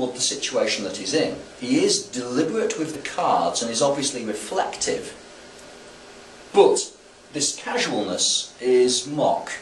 the situation that he's in. He is deliberate with cards and is obviously reflective, but this casualness is mock.